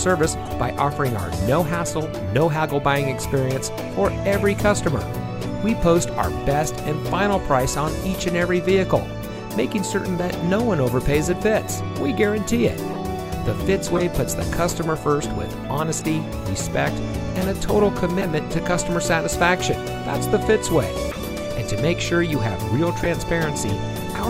service by offering our no hassle, no haggle buying experience for every customer. We post our best and final price on each and every vehicle, making certain that no one overpays at Fitz. We guarantee it. The Fitzway puts the customer first with honesty, respect, and a total commitment to customer satisfaction. That's the Fitzway. And to make sure you have real transparency, our